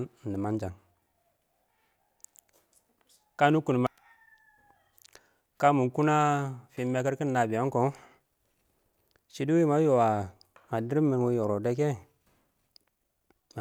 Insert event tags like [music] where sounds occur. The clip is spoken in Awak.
ɪng nimanjan [noise] kamɪ kunum a fɪn mekir kiɪn nabikang kʊ, shɪdɔ wɪɪn ma yo a dɪrr mɪn wɪɪn yɔrɔdɔkɛ ma